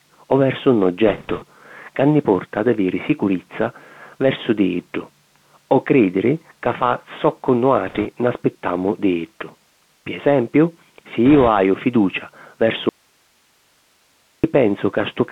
o versu 'n oggettu, ca ni porta ad aviri sicurizza versu di iddu o crìdiri ca fa zoccu nuàutri n'aspittamu di iddu. Pi esempiu si iu haju fiducia versu pensu ca stu